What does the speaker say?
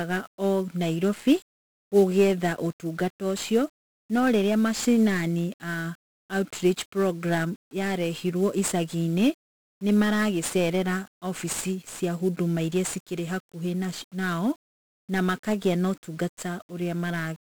nairobi gũgĩetha ũtungata ũcio no rĩrĩa macinani outreach program yarehirwo icagi-inĩ nĩ maragĩcerera obici cia huduma irĩa cikĩrĩ hakuhĩ nao na makagĩa na ũtungata ũrĩa